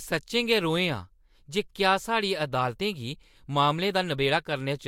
सच्चें गै रोहें आं जे क्या साढ़ियें अदालतें गी मामलें दा नबेड़ा करने च